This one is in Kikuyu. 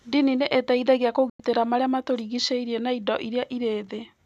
Ndini nĩ ĩteithagia kũgitĩra marĩa matũrigicĩirie na indo iria irĩ thĩ.